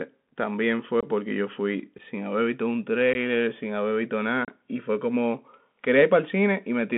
también fue porque yo fui sin haber visto un trailer, sin haber visto nada. Y fue como, quería ir para el cine y me